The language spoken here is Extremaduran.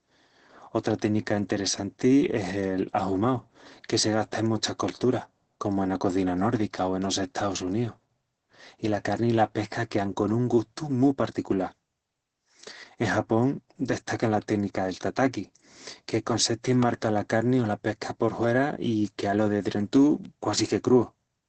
Otra ténica enteressanti es el ahumau, que se gasta en muchas colturas, comu ena cozina nórdica o enos Estaus Uníus, i la carni i la pesca quean con un gustu mu particulal. En Japón, destaca la ténica del tataki, que consesti en marcal la carni o la pesca por huera i queal lo de drentu quasi que crúu.